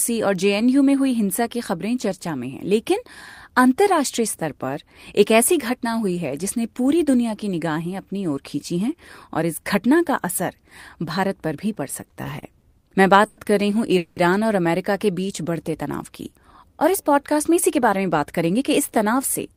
और जेएनयू में हुई हिंसा की खबरें चर्चा में हैं लेकिन अंतर्राष्ट्रीय स्तर पर एक ऐसी घटना हुई है जिसने पूरी दुनिया की निगाहें अपनी ओर खींची हैं और इस घटना का असर भारत पर भी पड़ सकता है मैं बात कर रही हूँ ईरान और अमेरिका के बीच बढ़ते तनाव की और इस पॉडकास्ट में इसी के बारे में बात करेंगे कि इस तनाव से